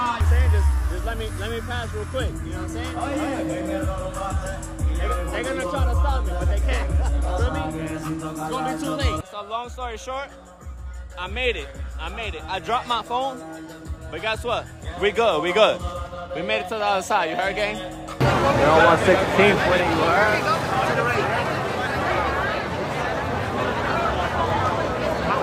Just, let me let me pass real quick. You know what I'm saying? Oh yeah. they they're gonna try to stop me, but they can't. You feel me? It's gonna be too late. So long story short, I made it. I made it. I dropped my phone, but guess what? We good, we good. We made it to the other side, you heard gang? They're on 116th you heard?